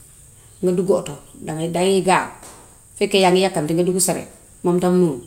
nga duggu oto dangay day gaaw. Fekkee yaa ngi yàkkamti nga dugg sareet, moom tam noonu,